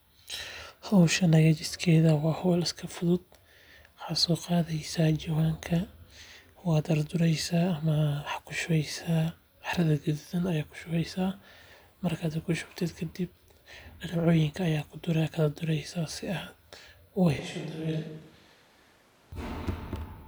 Howshan hagajiskeeda waay iska fududahay waxaa soo qaadi jawaan cara gaduud ayaa kushubeysa kadib waa dureysa.